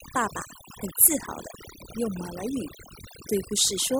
爸爸很自豪的用马来语对护士说